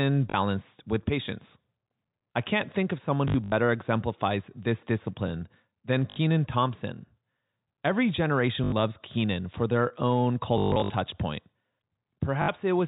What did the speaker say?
balanced with patience. I can't think of someone who better exemplifies this discipline than Kenan Thompson. Every generation loves Kenan for their own cultural touchpoint. Perhaps it was